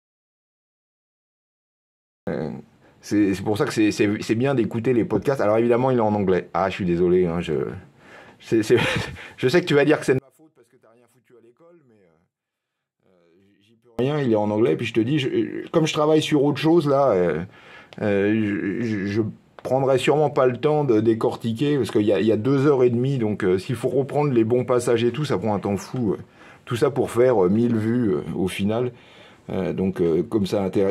c'est pour ça que c'est bien d'écouter les podcasts. Alors évidemment, il est en anglais. Ah, je suis désolé, hein, je, je sais que tu vas dire que c'est de ma faute parce que tu n'as rien foutu à l'école, mais... Euh, j'y peux rien, il est en anglais. Puis je te dis, comme je travaille sur autre chose là, euh, euh, je, prendrai sûrement pas le temps de décortiquer parce qu'il y, y a, deux heures et demie. Donc s'il faut reprendre les bons passages et tout, ça prend un temps fou. Tout ça pour faire mille vues au final. donc comme ça intéresse.